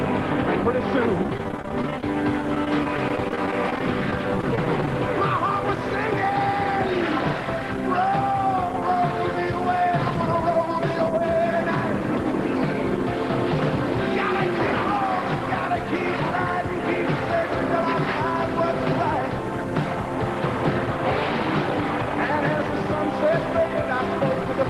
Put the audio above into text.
pretty soon,